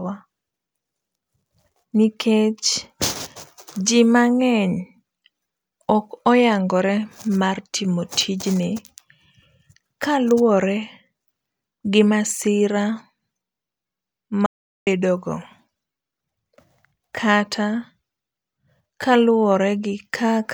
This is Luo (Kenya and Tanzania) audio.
nikech ji mang'eny ok oyang'ore mar timo tijni kaluore gi masira ma obedogo, kata ka luore gi kaka